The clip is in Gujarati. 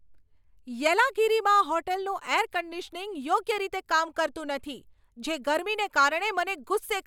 યેલાગિરીમાં હોટલનું એર કન્ડીશનીંગ યોગ્ય રીતે કામ કરતું નથી, જે ગરમીને કારણે મને ગુસ્સે